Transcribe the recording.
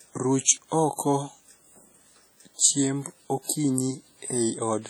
Ruch oko chiemb okinyi ei od